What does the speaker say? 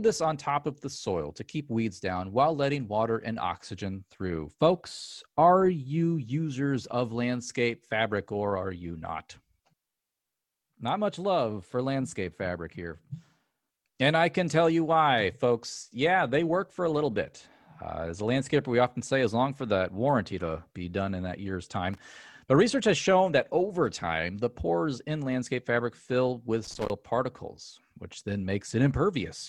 this on top of the soil to keep weeds down while letting water and oxygen through. Folks, are you users of landscape fabric or are you not? Not much love for landscape fabric here. And I can tell you why, folks. Yeah, they work for a little bit. Uh, as a landscaper, we often say as long for that warranty to be done in that year's time. But research has shown that over time, the pores in landscape fabric fill with soil particles, which then makes it impervious